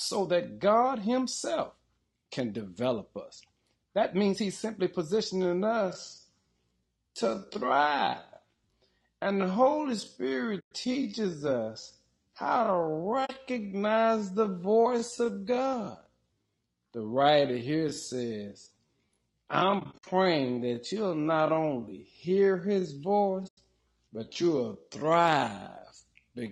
so that God Himself can develop us that means He's simply positioning us to thrive. And the Holy Spirit teaches us how to recognize the voice of God. The writer here says, I'm praying that you'll not only hear His voice, but you will thrive